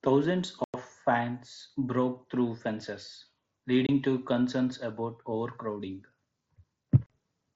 Thousands of fans broke through fences, leading to concerns about overcrowding.